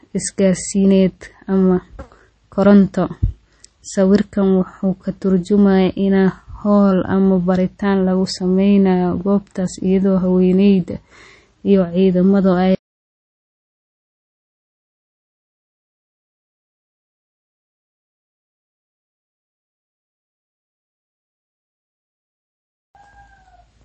is-gaarsineed ama koronto . Sawirkan waxuu ka turjumayaa hawla ama baritaan lagu sameynayo gobtaas iyadoo haweneydu iyo cidamadu ay.